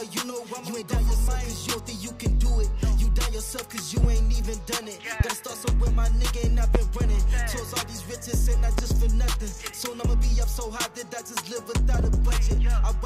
you know I'm You ain't down yourself cause you don't think you can do it. You down yourself cause you ain't even done it. Gotta start somewhere, my nigga, and I've been running. Chose all these riches and I just for nothing. Soon I'ma be up so high that I just live without a budget. I